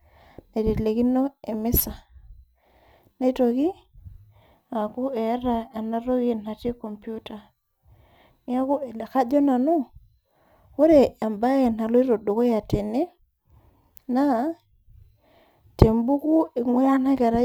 naitelekino emisa. Nitoki aku eeta enatoki natii computer. Neeku kajo nanu, ore ebae naloito dukuya tene, naa, tebuku ing'ura enakerai